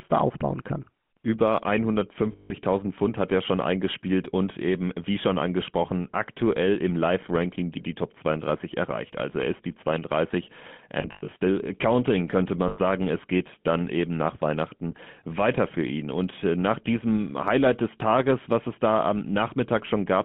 aufbauen kann. Über 150.000 Pfund hat er schon eingespielt und eben, wie schon angesprochen, aktuell im Live-Ranking die, die Top 32 erreicht. Also er ist die 32 and still counting, könnte man sagen. Es geht dann eben nach Weihnachten weiter für ihn. Und äh, nach diesem Highlight des Tages, was es da am Nachmittag schon gab,